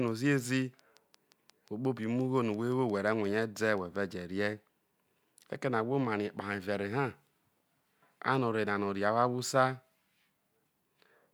eno ziezi okwo kpobi umu gho kopbi no ugho ne whewo where rve̠ rie̠de̠ whe̠ ue̠ je̠rie o̠ke̠ no̠ ahwo marrie vere he ano ore nana yo ore ahwo hausa